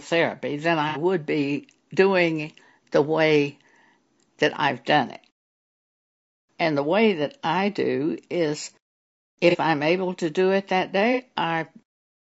therapy than I would be doing the way that I've done it. And the way that I do is if I'm able to do it that day, I